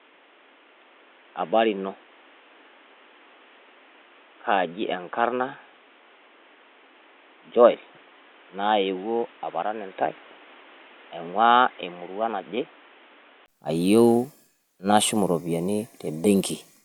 abari ino kaji enkarna joela nayewuo aparan intaea ainguaa emurua naje nayewuo aparan intae ayoeu nashum iroiyiani ebenki,